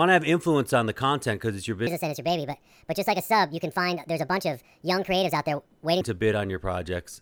want to have influence on the content because it's your business and it's your baby. But but just like a sub, you can find there's a bunch of young creatives out there waiting to bid on your projects